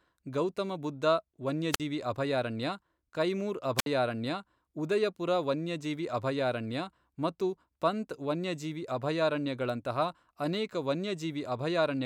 ಗೌತಮ ಬುದ್ಧ ವನ್ಯಜೀವಿ ಅಭಯಾರಣ್ಯ, ಕೈಮೂರ್ ಅಭಯಾರಣ್ಯ, ಉದಯಪುರ ವನ್ಯಜೀವಿ ಅಭಯಾರಣ್ಯ ಮತ್ತು ಪಂತ್ ವನ್ಯಜೀವಿ ಅಭಯಾರಣ್ಯಗಳಂತಹ ಅನೇಕ ವನ್ಯಜೀವಿ ಅಭಯಾರಣ್ಯಗಳನ್ನು